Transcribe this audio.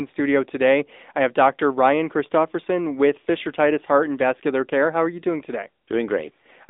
studio today, I have Dr. Ryan Christofferson with Fisher Titus Heart and Vascular Care. How are you doing today? Doing great.